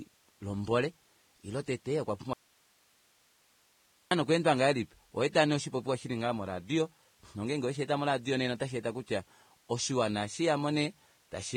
ekelilombole ile tete okwapumbwa nee okweendwa ngahelipi oweeta nee oshipopiwa shilingaha mo radio nongenge owesheetamo oshiwana ohashiyamo nee